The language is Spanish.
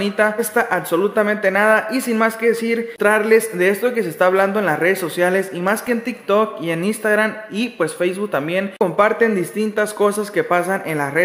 campanita, está absolutamente nada y sin más que decir, traerles de esto que se está hablando en las redes sociales y más que en TikTok y en Instagram y pues Facebook también, comparten distintas cosas que pasan en las redes